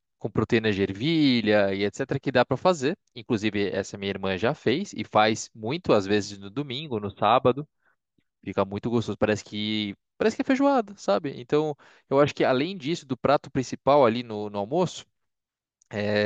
com proteína de ervilha e etc., que dá para fazer. Inclusive, essa minha irmã já fez e faz muito, às vezes no domingo, no sábado. Fica muito gostoso. Parece que parece que é feijoada, sabe? Então, eu acho que além disso, do prato principal ali no, no almoço, é,